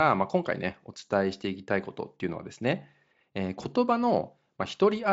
ら、まあ、今回ね、お伝えしていきたいことっていうのはですね、えー、言葉の、まあ、一人